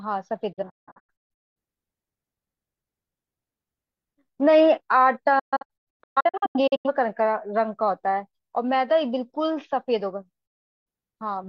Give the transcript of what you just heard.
हाँ सफेद रंग का नहीं आटा आटा ना गेरुआ रंग का रंग का होता है और मैदा ये बिल्कुल सफेद होगा हाँ